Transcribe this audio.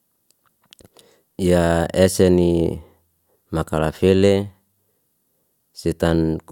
ya eseni makarafele setan